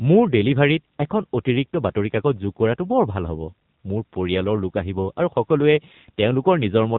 মোৰ ডেলিভাৰীত এখন অতিৰিক্ত বাতৰি কাকত যোগ কৰাটো বৰ ভাল হ'ব! মোৰ পৰিয়ালৰ লোক আহিব, আৰু সকলোৱে তেওঁলোকৰ নিজৰ